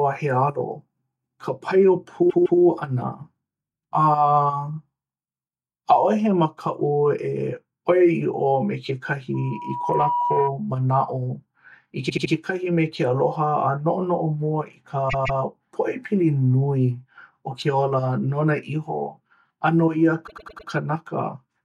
a he alo ka paiō pū ʻana a ʻaʻohe makaʻu e ʻoiaʻiʻo me kekahi i ko lākou manaʻo i kekahi me ke aloha a noʻonoʻo mua i ka pōʻaiapili nui o ke ola nona iho a no ia kanaka.